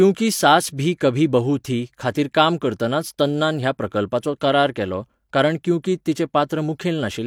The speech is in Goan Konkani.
क्युंकी सास भी कभी बहु थी' खातीर काम करतनाच तन्नान ह्या प्रकल्पाचो करार केलो, कारण क्युंकींत तिचें पात्र मुखेल नाशिल्लें.